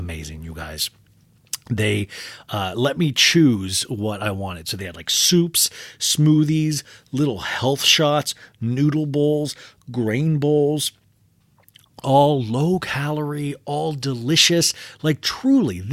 amazing, you guys they uh, let me choose what I wanted. So they had like soups, smoothies, little health shots, noodle bowls, grain bowls all low calorie, all delicious. Like truly,